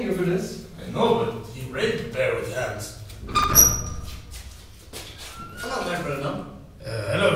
you for this. I know, but he raped bear with hands.